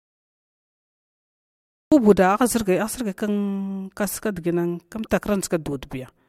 wabadgna kuba uda aha srga umtakr dʒga dudbiya